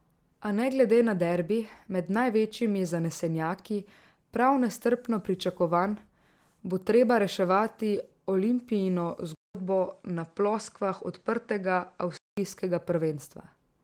A ne glede na derbi, med največjimi zanesenjaki prav nestrpno pričakovan, bo treba reševati Olimpijino zgodbo na ploskvah odprtega avstrijskega prvenstva.